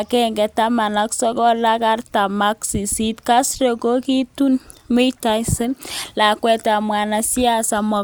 akenge taman ak sogol ak artaman ak sisit Castro kokitun Mirtta Diaz-Balart, lakwet ab mwanasiasa